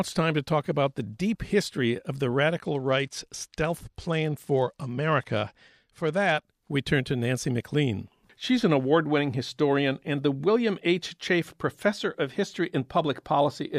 it's time to talk about the deep history of the radical right's stealth plan for America. For that, we turn to Nancy MacLean. She's an award winning historian and the William H. Chafe Professor of History and Public Policy